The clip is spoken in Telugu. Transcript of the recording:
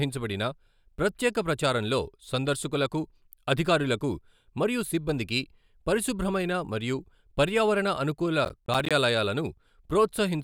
నిర్వహించబడిన ప్రత్యేక ప్రచారంలో సందర్శకులకు, అధికారులకు మరియు సిబ్బందికి పరిశుభ్రమైన మరియు పర్యావరణ అనుకూల కార్యాలయాలను ప్రోత్సహించడంపై